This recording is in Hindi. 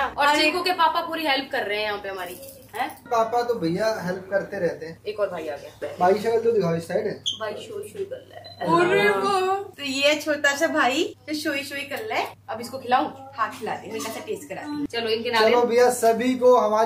और चीकू के पापा पूरी हेल्प कर रहे हैं यहाँ पे हमारी है? पापा तो भैया हेल्प करते रहते हैं एक और भाई आ गया भाई शक्ल तो दिखाओ इस साइड है भाई शोई शोई कर रहा वो तो ये छोटा सा भाई जो शोई शोई कर ले अब इसको खिलाऊं हाँ खिला दे हल्का सा टेस्ट करा दे चलो इनके नाम चलो भैया सभी को हमारी